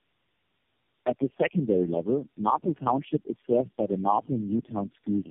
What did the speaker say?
At the secondary level, Marple Township is served by the Marple Newtown School